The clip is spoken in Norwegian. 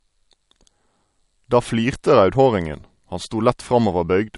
Da flirte raudhåringen; han sto lett framoverbøygd